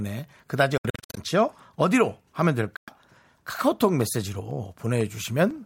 그다지 어렵지 않죠 어디로 하면 될까? 카카오톡 메시지로 보내주시면